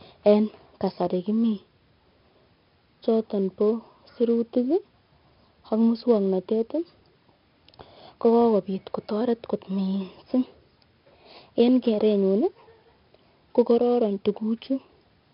en kasari kimi choton bo sirutik ak muswokanatet ko kogobit kotoret kot mising en kerenyun ko kororon tuguchu